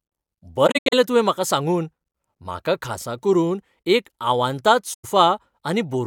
बरें केलें तुवें म्हाका सांगून! म्हाका खासा करून एक आवांताद सोफा आनी